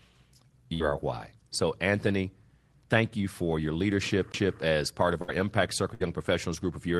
you're why. So, Anthony, thank you for your leadership as part of our Impact Circle Young Professionals group. If you're